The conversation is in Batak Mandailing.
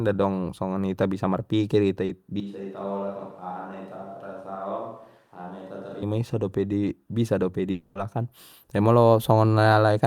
inda dong songon hita bisa marpikir hita bisa ita olah aha na ita rasaaon aha na ita tarimo bisa dope di bisa dope di olahkan tai molo songon halai kan